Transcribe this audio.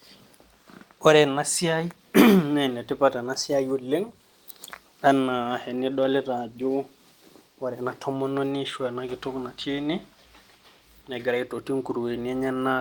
Ore ena siai naa enetipat ena siai oleng anaa enidolita ajo , ore ena tomononi ashu ena kitok natii ene , negira aitoti nkurueni enyenak